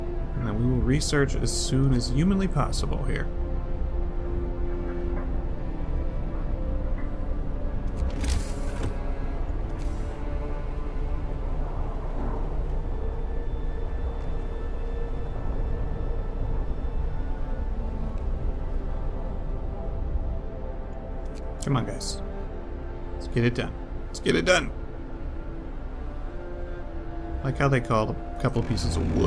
And then we will research as soon as humanly possible here. Come on, guys. Let's get it done. Let's get it done. Like how they called a couple pieces of